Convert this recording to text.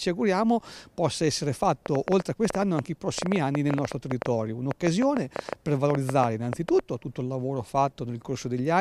ci auguriamo possa essere fatto oltre a quest'anno anche i prossimi anni nel nostro territorio. Un'occasione per valorizzare innanzitutto tutto il lavoro fatto nel corso degli